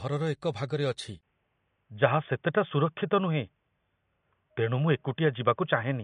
ସହରର ଏକ ଭାଗରେ ଅଛି ଯାହା ସେତେଟା ସୁରକ୍ଷିତ ନୁହେଁ, ତେଣୁ ମୁଁ ଏକୁଟିଆ ଯିବାକୁ ଚାହେଁନି।